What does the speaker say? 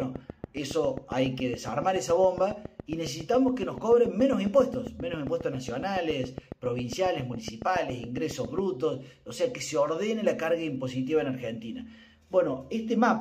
Bueno, eso hay que desarmar esa bomba y necesitamos que nos cobren menos impuestos, menos impuestos nacionales, provinciales, municipales, ingresos brutos, o sea, que se ordene la carga impositiva en Argentina. Bueno, este